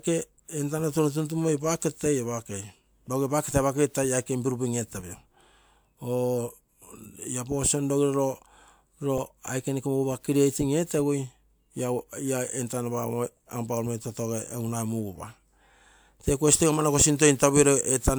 aike entano tono tuntumoi pake toi apakei roge pake toi apakei taa ia aike improving etoropio or ia posssition rogiro aike noke mugupa creating etegui iau entano an apagoromoi totoge egu nagai mugupa. Tee question amanoko toi sinto piro